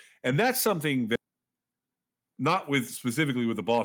And that's something not with specifically with the Boston